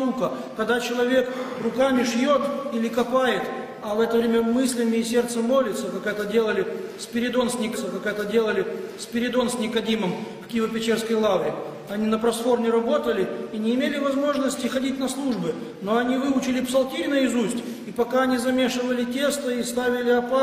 наука, когда человек руками шьет или копает, а в это время мыслями и сердцем молится, как это делали Спиридон с Никодимом в Киево-Печерской лавре. Они на просфорне работали и не имели возможности ходить на службы, но они выучили псалтирь наизусть, и пока они замешивали тесто и ставили опару